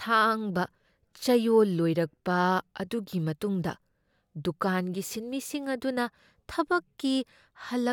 ꯑꯁꯥꯡꯕ ꯆꯌꯣꯜ ꯂꯣꯢꯔꯛꯄ ꯑꯗꯨꯒꯤ ꯃꯇꯨꯡꯗ ꯗꯨꯀꯥꯟꯒꯤ ꯁꯤꯟꯃꯤꯁꯤꯡ ꯑꯗꯨꯅ ꯊꯕꯛꯀꯤ